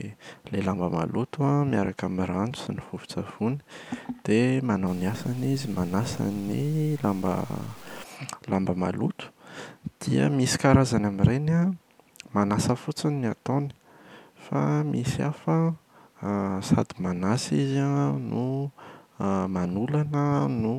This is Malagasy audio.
ilay lamba maloto an miaraka amin’ny rano sy ny vovon-tsavony, dia manao ny asany izy, manasa ny lamba lamba maloto. Dia misy karazany amin’ireny an manasa fotsiny ny ataony, fa misy hafa an sady manasa izy an no manolana no